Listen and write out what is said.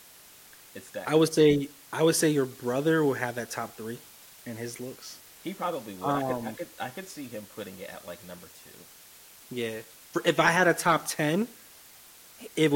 It's I would say I would say your brother will have that top three and his looks. He probably would. Um, I, could, I um, could I could see him putting it at like number two. Yeah. For, if I had a top ten, it